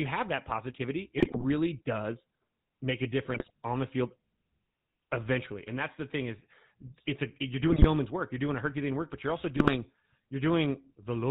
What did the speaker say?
you have that positivity, it really does make a difference on the field eventually. And that's the thing is it's a you're doing yeoman's work. You're doing a Herculean work, but you're also doing you're doing the